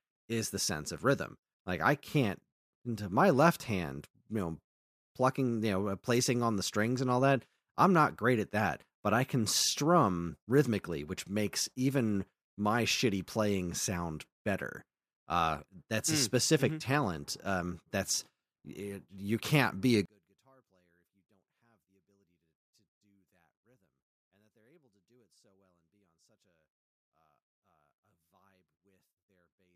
is the sense of rhythm. Like I can't into my left hand, you know, plucking, you know, uh, placing on the strings and all that. I'm not great at that, but I can strum rhythmically, which makes even my shitty playing sound better. Uh, that's a mm, specific mm-hmm. talent. Um, that's you can't be a good guitar player if you don't have the ability to to do that rhythm, and that they're able to do it so well and be on such a uh, uh, a vibe with their bass